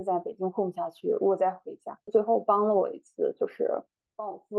在北京混不下去，我再回家。最后帮了我一次，就是帮我付